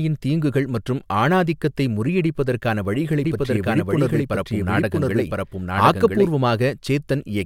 தீங்குகள் மற்றும் ஆணாதிக்கத்தை முறியடிப்பதற்கான வழிகளைப் பற்றிய விழிப்புணர்வைப் பரப்பும் நாடகங்களை ஆக்கப்பூர்வமாக சேத்தன்